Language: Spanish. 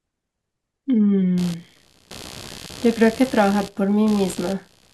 Mm, Yo creo que trabajar por mí misma,